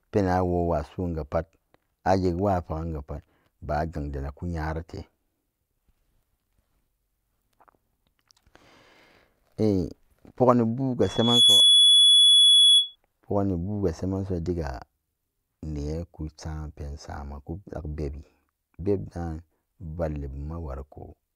penan awowa su'anga pat ayekwa afagan'ga pat baa gadanaku nyarate pogganni bu'uga shemanso-pogganni bu'uga shemaso digga neeku sam pensamen ku-nak bebbi bebda'an valli bumma wariko